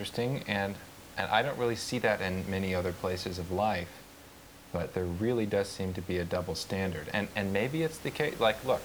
interesting, and and I don't really see that in many other places of life, but there really does seem to be a double standard. And and maybe it's the case. Like, look,